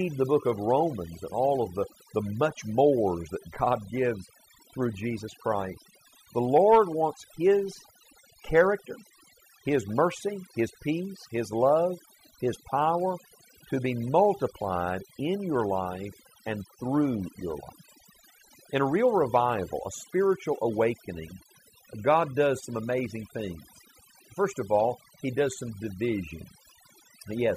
the book of Romans and all of the, the much mores that God gives through Jesus Christ. The Lord wants His character, His mercy, His peace, His love, His power, to be multiplied in your life and through your life. In a real revival, a spiritual awakening, God does some amazing things. First of all, He does some division. Yes,